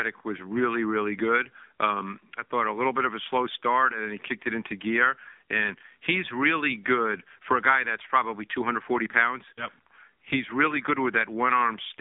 Reddick was really, really good. Um, I thought a little bit of a slow start, and then he kicked it into gear. And he's really good for a guy that's probably 240 pounds. Yep. He's really good with that one arm